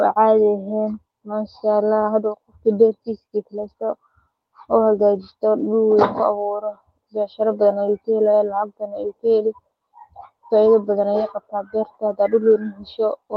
iyo midhaha